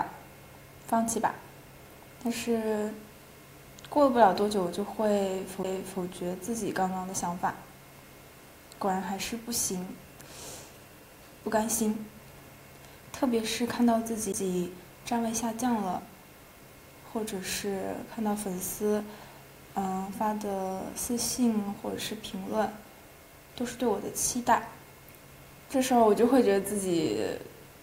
放弃吧。但是过不了多久，我就会否决自己刚刚的想法。果然还是不行，不甘心。特别是看到自己站位下降了，或者是看到粉丝嗯发的私信或者是评论，都是对我的期待。这时候我就会觉得自己